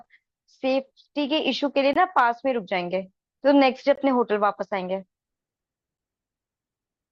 safety के issue के लिए ना पास में रुक जाएंगे तो नेक्स्ट डे अपने होटल वापस आएंगे